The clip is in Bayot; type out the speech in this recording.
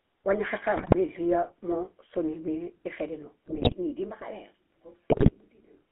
wañaxaxarameɭia moo sónemeexedeno. Nídin bahalehe wa